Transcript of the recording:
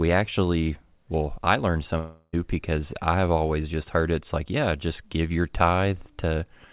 we actually, well, I learned something new because I've always just heard it's like, yeah, just give your tithe to,